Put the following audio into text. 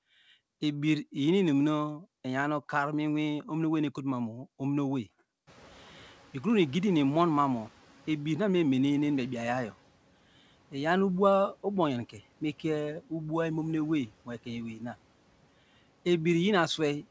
ebir iyini inum nu ingan mi omin owey mu eko tuma nu onin owey mikrirugidin monmanu ebir ram nu eni menenu enimebiayagayo iyam ubua ubongonke ikie ubua animoni ewey mekanyewena ebir iyina swey